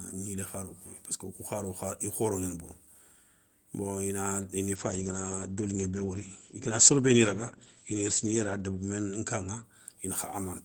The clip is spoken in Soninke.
gnilé kharoukou pass k wo kou kharoukou kha i khoro gnani bourou. bon ina ini fayi i gana doliŋé bé wori i gana soro béni raga ini ritini yéra, débégoumé nkaŋa i na kha amende.